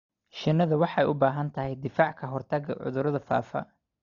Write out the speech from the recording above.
Shinnidu waxay u baahan tahay difaac ka hortagga cudurrada faafa.